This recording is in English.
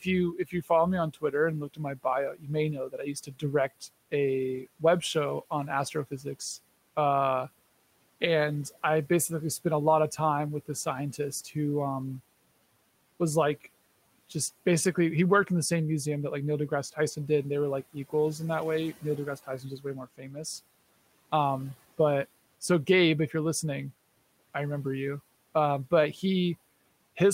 you if you follow me on Twitter and looked at my bio, you may know that I used to direct a web show on astrophysics uh, and I basically spent a lot of time with the scientist who um, was like, just basically, he worked in the same museum that like Neil deGrasse Tyson did, and they were like equals in that way. Neil deGrasse Tyson's just way more famous. Um, but so Gabe, if you're listening, I remember you. um but he, his